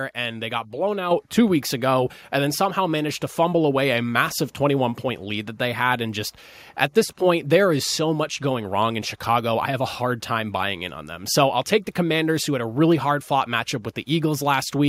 and they got blown out two weeks ago, and then somehow managed to fumble away a massive 21 point lead that they had and just at this point, there is so much going wrong in Chicago. I have a hard time buying in on them. So I'll take the Commanders, who had a really hard fought matchup with the Eagles last week